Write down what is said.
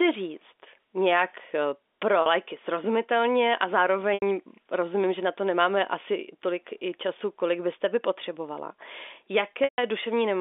si říct nějak eh, pro lajky srozumitelně a zároveň rozumím, že na to nemáme asi tolik i času, kolik byste by potřebovala. Jaké duševní